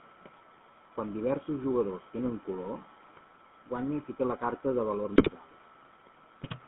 Quan diversos jugadors tenen color, guanya qui té la carta de valor més alt.